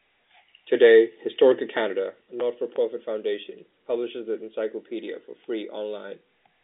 Today, Historica Canada, a not-for-profit foundation, publishes the encyclopedia for free online.